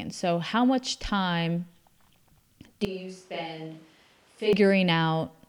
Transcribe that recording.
So how much time do you spend figuring out